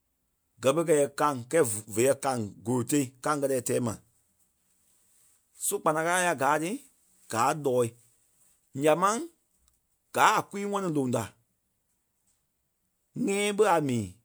Gɛ́ pere kɛɛ yɛ kaŋ kɛɛ ve yɛ kaŋ gúro-tee kaŋ kɛtɛ e tɛɛ ma. So kpana-ɣála tí ya gaa ti gaa lɔɔ̂i. Nyaa máŋ gaa a kwii ŋɔni loŋ da. Nyɛ̃́ɛ ɓé a mii